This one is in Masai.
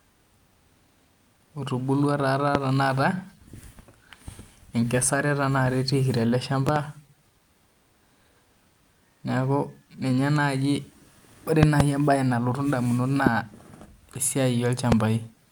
otubulua etaa tenaka enkesare tenakata etiiki teleshamba ore naaji embaye nalotu indamunot naa esia olchamba